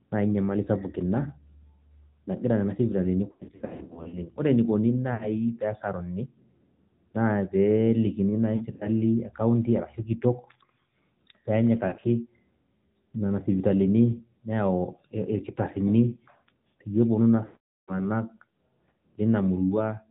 naa ae nyamali sapuk ina nagira nena sipitalini sapukin aaimaa oleng. ore enikoni naai pee esaruni. naa pee elikini naai sipitali ekaunti, arashu kitok pee enyikaki nena sipitalini neyau irkitarini pee epuonu naa leina murua